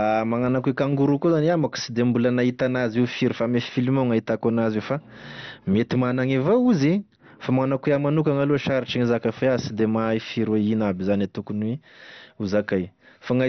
Magnano akoa e kangoroa koa zany iaho manko sy de mbola nahita an'azy io firy fa ame filmagnao gnahitako en'azy io fa mety managny evao izy, fa magnano akoa iaho manokagna aloha sarotry gn'izaka fa iaho sy de mahay firy hoe ino aby zany tokony hozakay, fa gny